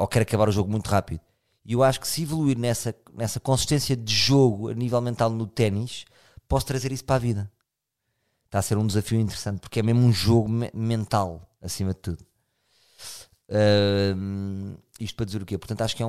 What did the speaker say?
ou quero acabar o jogo muito rápido e eu acho que se evoluir nessa, nessa consistência de jogo a nível mental no ténis, posso trazer isso para a vida. Está a ser um desafio interessante, porque é mesmo um jogo me mental, acima de tudo. Uh, isto para dizer o quê? Portanto, acho que é